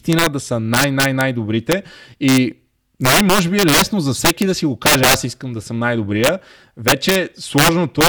да са най-най-най-добрите. И нали, може би е лесно за всеки да си го каже, аз искам да съм най-добрия. Вече сложното